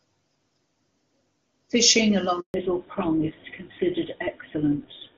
Fishing along Middle Prong is considered excellent.